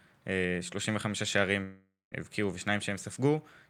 35 אה, שערים הבקיעו ושניים שהם ספגו,